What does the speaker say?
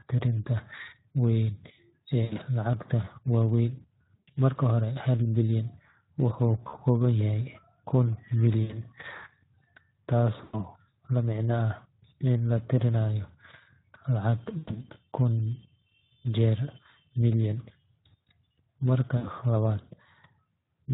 tirinta weyn ee lacagaha waaweyn. Marka hore, hal billion wuxuu kooban yahay kun million, taasoo la micno ah in la tiriyo lacag kun jeer million. Marka labaad,